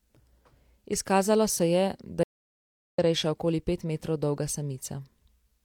Izkazalo se je, da najstarejša okoli pet metrov dolga samica.